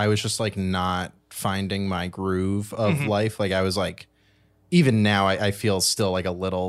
I was just like not finding my groove of mm-hmm. life. Like I was like even now I, I feel still like a little